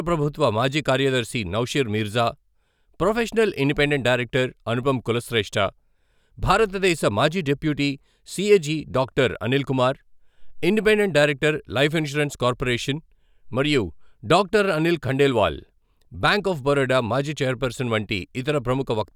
ప్రభుత్వ మాజీ కార్యదర్శి Naushir Mirza, professional independent director Anupam Kulshreshtha, భారతదేశ మాజీ deputy CAG doctor Anil Kumar, independent director, life insurance corporation మరియు doctor Anil Khandelwal, bank of Baroda మాజీ చైర్పర్సన్ వంటి ఇతర ప్రముఖ